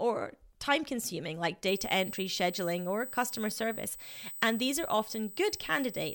or time consuming, like data entry, scheduling, or customer service. And these are often good candidates